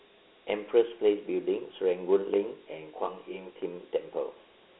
Empress Place Building Serangoon Link and Kwan Im Tng Temple